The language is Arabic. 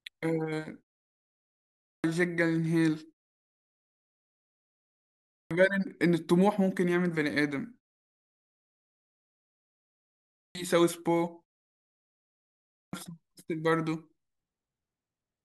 آه جاك جالنهيل بيبان ان إن الطموح ممكن يعمل بني ادم وفي ساوث بو نفس الممثل برضه